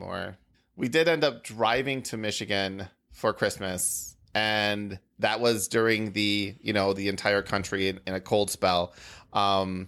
anymore. We did end up driving to Michigan for Christmas and that was during the you know the entire country in, in a cold spell um,